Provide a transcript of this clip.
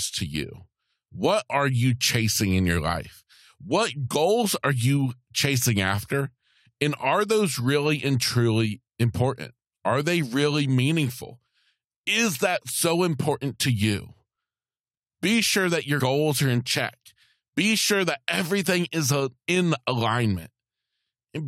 to you? What are you chasing in your life? What goals are you chasing after? And are those really and truly important? Are they really meaningful? Is that so important to you? Be sure that your goals are in check. Be sure that everything is uh, in alignment. And